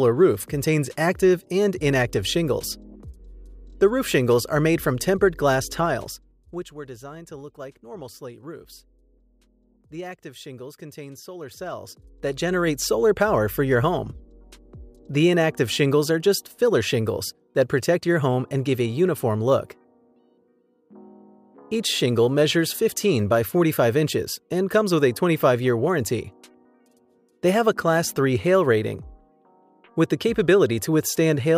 roof contains active and inactive shingles. The roof shingles are made from tempered glass tiles, which were designed to look like normal slate roofs. The active shingles contain solar cells that generate solar power for your home. The inactive shingles are just filler shingles that protect your home and give a uniform look. Each shingle measures 15 by 45 inches and comes with a 25-year warranty. They have a Class 3 hail rating with the capability to withstand hails